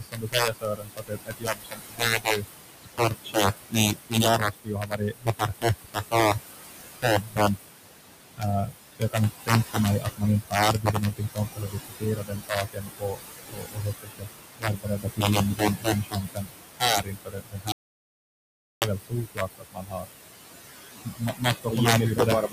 som du säger Sören, så att ett, ett jobb som VD, sportchef i, i Jarro skulle ju ha varit det perfekta för klubben. Uh, jag kan inte tänka mig att man inte har erbjudit någonting sånt eller diskuterat den saken och, och, och helt enkelt varit beredd att ge Jimmy den, den chansen här inför den, den här är väl solklart att man har man ska kunna Jimmy skulle bara